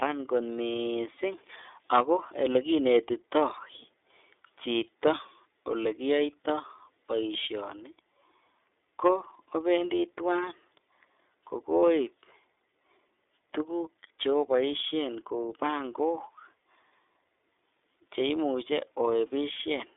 kot mising akoo elekinetitoi chito olekiyoito boishoni ko obendi twaan kokoib tukuk choboishen kouu pangok cheimuche oebishen